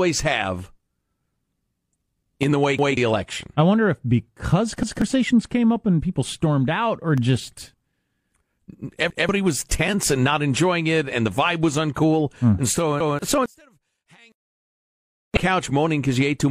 have in the wake of the election. I wonder if because conversations came up and people stormed out or just everybody was tense and not enjoying it and the vibe was uncool hmm. and so so instead of hanging couch moaning because you ate too